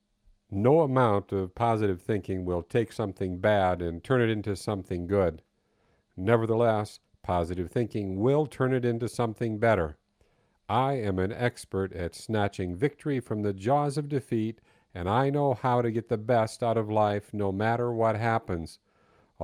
No amount of positive thinking will take something bad and turn it into something good. Nevertheless, positive thinking will turn it into something better. I am an expert at snatching victory from the jaws of defeat, and I know how to get the best out of life no matter what happens.